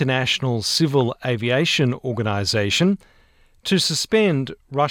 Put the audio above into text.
International Civil Aviation Organisation to suspend